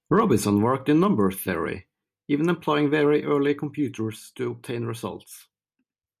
Robinson worked in number theory, even employing very early computers to obtain results.